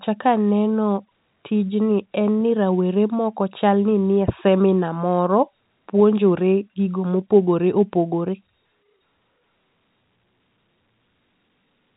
kaneno tijni en ni rawere moko chal ni ni e seminar moro puonjore gigo mopogore opogore